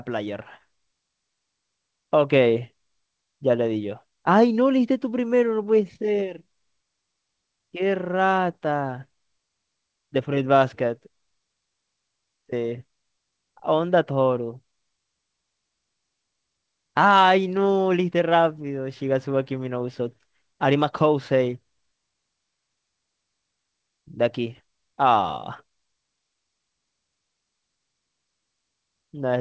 player. Ok, ya le di yo. Ay, no, le diste tú primero, no puede ser. Qué rata. De Fruit Basket. Sí. Onda Toro. Ay, no, le diste rápido. Shigatsuba Kimi no Uso. Arima Kousei, de aquí. Ah, no es